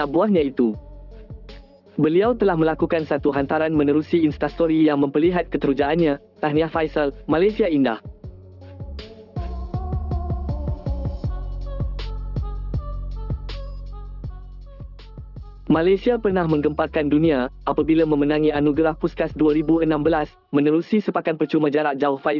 buahnya itu. Beliau telah melakukan satu hantaran menerusi instastory yang memperlihat keterujaannya, Tahniah Faisal, Malaysia Indah. Malaysia pernah menggemparkan dunia apabila memenangi anugerah Puskas 2016 menerusi sepakan percuma jarak jauh Faiz